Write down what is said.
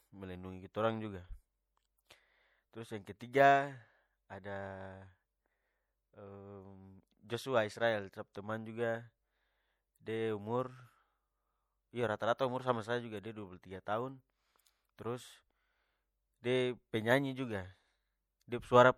melindungi ketorang juga. Trus yang ketiga, ada josua israel sa pu teman juga. De umur, ya rata-rata umur sama, saya juga, de dua putiga luh dua puluh tiga tahun. Trus de penyanyi juga, de pu suara